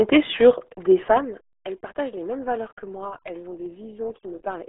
était sur des femmes, elles partagent les mêmes valeurs que moi, elles ont des visions qui me parlent